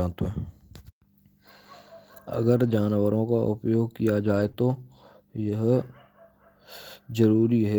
jata hain. Agar janvaron ko upyog kiya jaaye to yah jaruri ha